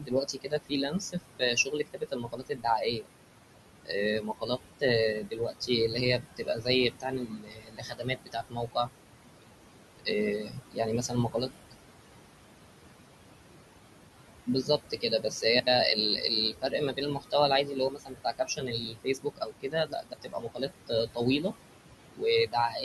دلوقتي كده فريلانس في شغل كتابة المقالات الدعائية إيه، مقالات إيه، دلوقتي اللي هي بتبقى زي بتاع ال- الخدمات بتاعت موقع إيه، يعني مثلا مقالات بالظبط كده بس هي ال- الفرق ما بين المحتوى العادي اللي هو مثلا بتاع كابشن الفيسبوك او كده لا ده بتبقى مقالات طويلة ودعائية